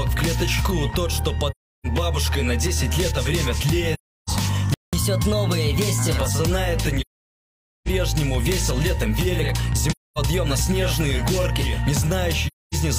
в клеточку Тот, что подарен бабушкой на 10 лет, а время тлеет несет новые вести Пацана это не по-прежнему весел летом велик Зимой подъем на снежные горки Не знающие жизни за